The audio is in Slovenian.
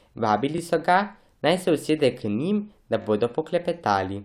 Vabili so ga, naj se usede k njim, da bodo poklepetali.